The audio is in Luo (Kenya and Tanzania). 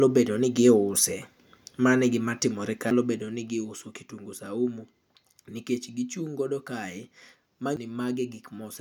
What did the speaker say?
bdedo ni giuse, mane e gima timore kae. Ginyalo bedo ni giuso kitungu saumu nikech gichung' godo kae, ni mage e gik